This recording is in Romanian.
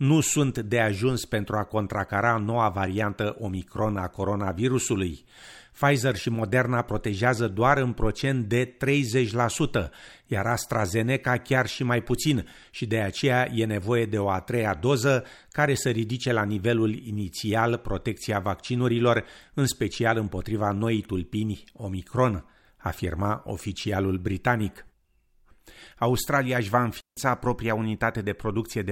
nu sunt de ajuns pentru a contracara noua variantă Omicron a coronavirusului. Pfizer și Moderna protejează doar în procent de 30%, iar AstraZeneca chiar și mai puțin și de aceea e nevoie de o a treia doză care să ridice la nivelul inițial protecția vaccinurilor, în special împotriva noii tulpini Omicron, afirma oficialul britanic. Australia își va înființa propria unitate de producție de